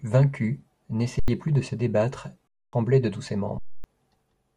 vaincu, n'essayait plus de se débattre tremblait de tous ses membres.